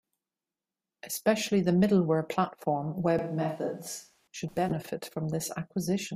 Especially the middleware platform WebMethods should benefit from this acquisition.